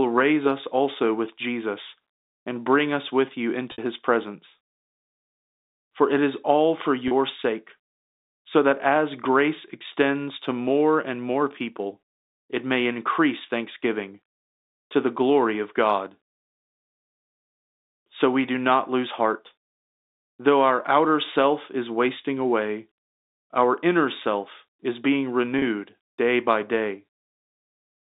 raise us also with Jesus and bring us with you into his presence. For it is all for your sake, so that as grace extends to more and more people, it may increase thanksgiving to the glory of God. So we do not lose heart. Though our outer self is wasting away, our inner self is being renewed day by day.